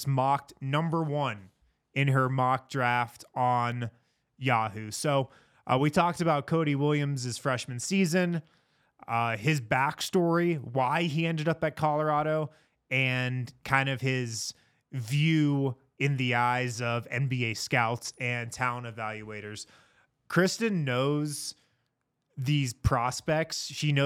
mocked number one in her mock draft on Yahoo. So uh, we talked about Cody Williams' freshman season uh, his backstory, why he ended up at Colorado, and kind of his view in the eyes of NBA scouts and talent evaluators. Krysten knows these prospects. She knows